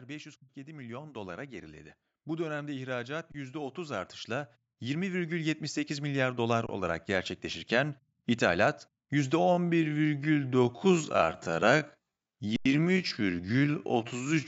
547 milyon dolara geriledi. Bu dönemde ihracat %30 artışla 20,78 milyar dolar olarak gerçekleşirken ithalat %11,9 artarak 23,33